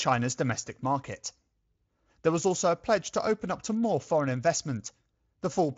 China's domestic market. There was also a pledge to open up to more foreign investment. The full